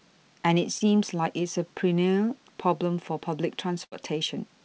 and it seems like it's a perennial problem for public transportation